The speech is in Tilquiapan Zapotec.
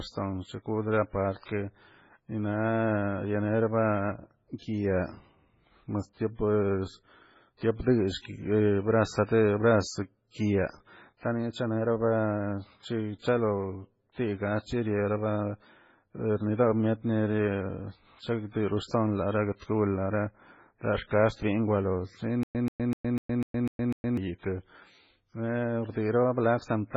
barsons kudra parkyaki, nina yanrnebra kia, mastio pues diop tguill ye brazader braz kia, tachinirawa tachi chalo tiga chiriaraba, arnidaw miet chagterson laraa tolaraa, taxkix binguaro neniayike nerguilo brakzan